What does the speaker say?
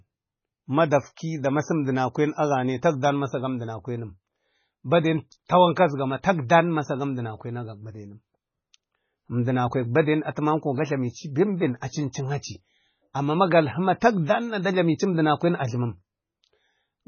ma dak kifin da masu əndana kwen agane, tagdan masaga əmdo nakwenɗəm. Baden tawanka azgama tagdan masaga əmdənakwen a gag bade nəm. Ʒmdənakwek bade atəmanko ga jlamu benbe achi ənchi achi, ama galhama tagdanna dajlami chi əmdanakwen ajləməm